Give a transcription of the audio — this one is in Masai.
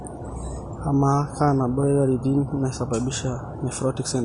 amaa kenabo imoyiaritin naisababisha nephrotic syndrome.